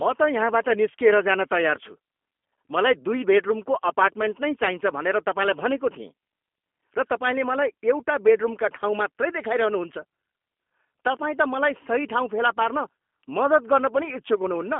म त यहाँबाट निस्किएर जान तयार छु। मलाई दुई बेडरुमको अपार्टमेन्ट नै चाहिन्छ भनेर तपाईँलाई भनेको थिएँ, र तपाईँले मलाई एउटा बेडरुमका ठाउँ मात्रै देखाइरहनु हुन्छ। तपाईँ त मलाई सही ठाउँ फेला पार्न मद्दत गर्न पनि इच्छुक हुनुहुन्न।